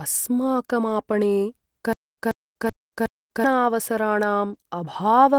अस्माकं आपणे कर्मचारिप्रशिक्षणावसराणाम् अभावः